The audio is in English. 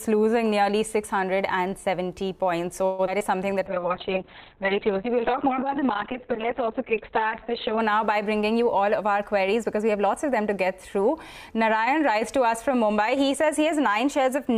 losing nearly 670 points. So that is something that we're watching very closely. We'll talk more about the markets, but let's also kickstart the show now by bringing you all of our queries because we have lots of them to get through. Narayan writes to us from Mumbai. He says he has nine shares of